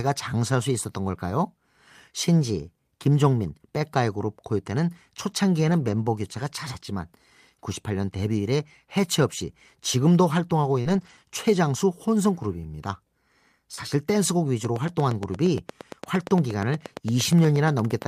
장사할 수 있었던 걸까요? 신지, 김종민, 백가의 그룹 코요태는 초창기에는 멤버 교체가 잦았지만 98년 데뷔 이래 해체 없이 지금도 활동하고 있는 최장수 혼성 그룹입니다. 사실 댄스곡 위주로 활동한 그룹이 활동 기간을 20년이나 넘겼다는 것